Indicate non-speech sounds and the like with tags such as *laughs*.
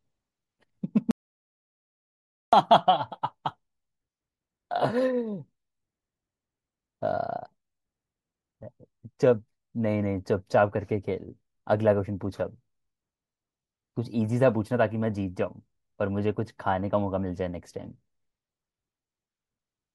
*laughs* *laughs* आ, चुप नहीं नहीं चुपचाप करके खेल अगला क्वेश्चन पूछ अब कुछ इजी सा पूछना ताकि मैं जीत जाऊं पर मुझे कुछ खाने का मौका मिल जाए नेक्स्ट टाइम